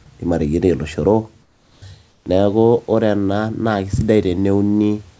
idim ateyieri oloshoro niaku ore ena naa keisidai teneuni